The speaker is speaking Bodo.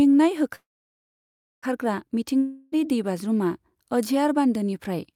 मेंनाय होखारग्रा मिथिंगायारि दैबाज्रुमा अझियार बान्दोनिफ्राय